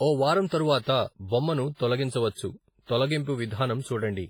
ఓ వారం తరువాత బొమ్మను తొలగించవచ్చు తొలగింపు విధానం చూడండి.